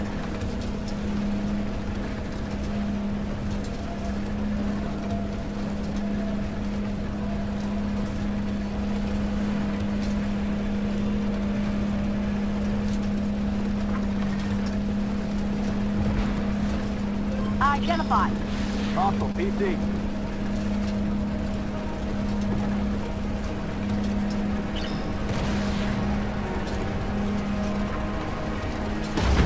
spot. Hostile, PD.